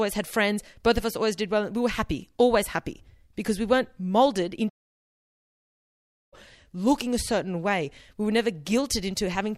always had friends. Both of us always did well. We were happy, always happy. Because we weren't molded into looking a certain way. We were never guilted into having